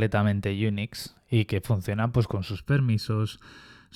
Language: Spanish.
completamente Unix y que funciona pues con sus permisos,